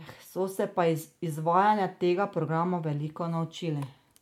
So se pa iz izvajanja tega programa veliko naučili.